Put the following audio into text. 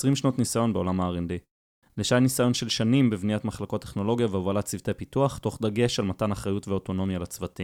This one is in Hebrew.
20 שנות ניסיון בעולם ה-R&D. לשי ניסיון של שנים בבניית מחלקות טכנולוגיה והובלת צוותי פיתוח, תוך דגש על מתן אחריות ואוטונומיה לצוותים,